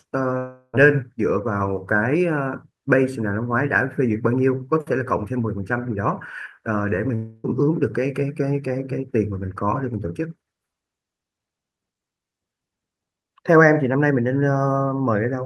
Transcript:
ờ, nên dựa vào cái ờ, base là năm ngoái đã phê duyệt bao nhiêu có thể là cộng thêm 10% gì đó ờ, để mình ướm ướm được cái cái cái cái cái tiền mà mình có để mình tổ chức theo em thì năm nay mình nên ờ, mời ở đâu